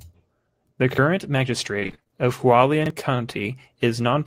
The current Magistrate of Hualien County is